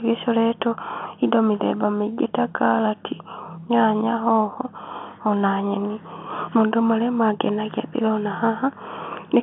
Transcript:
gĩcoretwo indo mĩthemba mĩingĩ ta karati, nyanya, hoho ona nyeni. Mũndũ marĩa mangenagia ndĩrona haha, nĩ